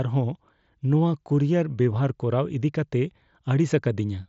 ᱦᱚᱸ ᱱᱚᱣᱟ ᱠᱩᱨᱤᱭᱟᱨ ᱵᱮᱣᱦᱟᱨ ᱠᱚᱨᱟᱣ ᱤᱫᱤ ᱠᱟᱛᱮᱭ ᱟᱹᱲᱤᱥ ᱟᱠᱟᱫᱤᱧᱟᱹ ᱾